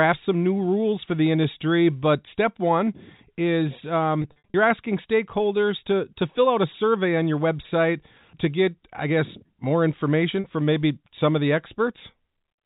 some new rules for the industry. But step one is um, you're asking stakeholders to to fill out a survey on your website to get, I guess, more information from maybe some of the experts.